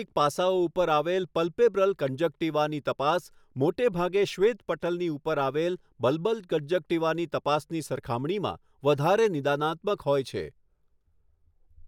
પાસાંઓ ઉપર આવેલ પૈલ્પેબ્રલ કંજક્ટિવાની તપાસ, મોટેભાગે શ્વેતપટલની ઉપર આવેલ બલ્બલ કંજક્ટિવાની તપાસની સરખામણીમાં વધારે નિદાનાત્મક હોય છે.